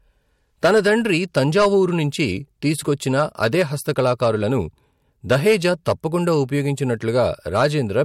తన తండ్రి తంజావూర్ నుంచి తీసుకొచ్చిన అదే హస్త కళాకారులను దహేజా తప్పకుండా ఉపయోగించినట్లుగా రాజేంద్ర